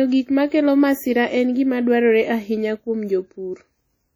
gik makelo masira en gima dwarore ahinya kuom jopur.